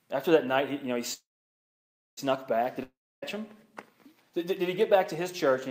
After that night, he, you know, he snuck back. Did catch him? Did, he get back to his church and